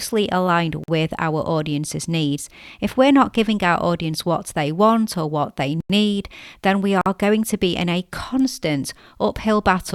aligned with our audience's needs. If we're not giving our audience what they want or what they need, then we are going to be in a constant uphill battle